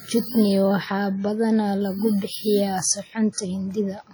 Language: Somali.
chutney waxaa badanaa lagu bixiyaa suxuunta Hindida.